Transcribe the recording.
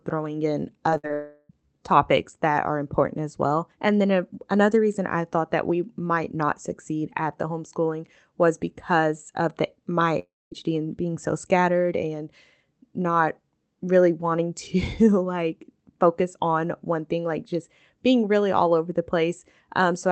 throwing in other topics that are important as well. And then a, another reason I thought that we might not succeed at the homeschooling was because of the, my ADHD and being so scattered and not really wanting to like focus on one thing like just being really all over the place. Um, so